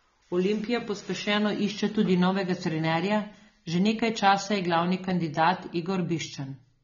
Olimpija pospešeno išče tudi novega trenerja, že nekaj časa je glavni kandidat Igor Biščan.